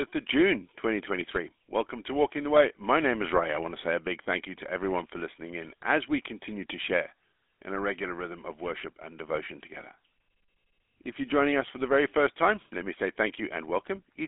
5th of June, 2023. Welcome to Walking the Way. My name is Ray. I want to say a big thank you to everyone for listening in as we continue to share in a regular rhythm of worship and devotion together. If you're joining us for the very first time, let me say thank you and welcome. Each